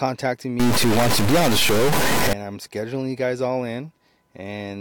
contacting me to want to be on the show. And I'm scheduling you guys all in. And